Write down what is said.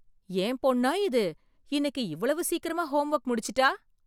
என் பொண்ணா இது, இன்னைக்கு இவ்வளவு சீக்கிரமா ஹோம் ஒர்க் முடிச்சிட்டா!